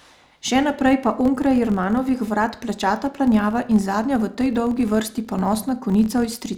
Še naprej pa onkraj Jermanovih vrat plečata Planjava in zadnja v tej dolgi vrsti ponosna konica Ojstrice.